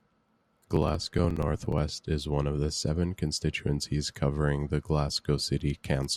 Glasgow North West is one of seven constituencies covering the Glasgow City council